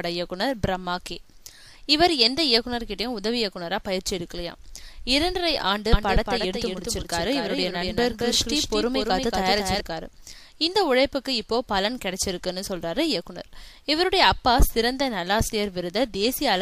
பட இயக்குனர் பிரம்மா கே இவர் எந்த இயக்குனர்கிட்டையும் உதவி இயக்குனராக பயிற்சி எடுக்கலையாம் இரண்டரை ஆண்டு படத்தை எடுத்து முடிச்சிருக்காரு இவருடைய நண்பர் கிறிஸ்டி பொறுமை காத்து தயாரிச்சிருக்காரு இந்த உழைப்புக்கு இப்போ பலன் கிடைச்சிருக்குன்னு சொல்றாரு இயக்குனர் இவருடைய அப்பா சிறந்த நல்லாசிரியர் விருதை தேசிய